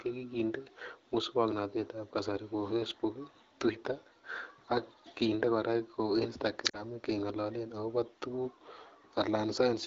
kokikitendee muswoknotet kou facebook, twitter, ak kitendee kora kou instagram keng'ololen akobo tuguk alan signs chebo